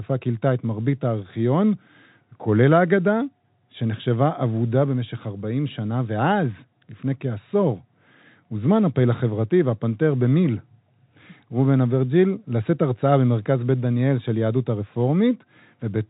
כילתה את מרבית הארכיון, כולל האגדה, שנחשבה אבודה במשך 40 שנה, ואז, לפני כעשור, הוזמן הפעיל החברתי והפנתר במיל ראובן אברג'יל לשאת הרצאה במרכז בית דניאל של יהדות הרפורמית,